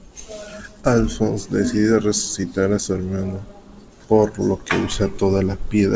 Alphonse decide resucitar a su hermano, por lo que usa toda la Piedra